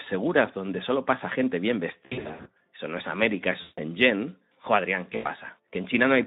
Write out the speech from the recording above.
seguras donde solo pasa gente bien vestida. Eso no es América, eso Shenzhen. Jo, Adrián, ¿qué pasa? ¿Que en China no hay